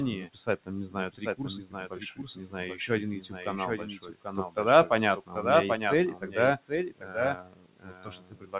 записать там, не знаю, три курса какие-то больших, не знаю, еще один YouTube-канал большой, только тогда, понятно, у меня есть цель, и тогда э, вот то, что ты предлагаешь,